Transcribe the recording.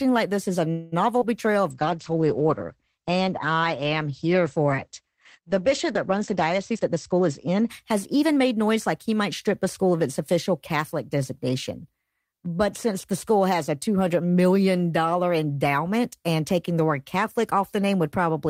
like this is a novel betrayal of God's holy order. And I am here for it. The bishop that runs the diocese that the school is in has even made noise like he might strip a school of its official Catholic designation. But since the school has a $200 million endowment and taking the word Catholic off the name would probably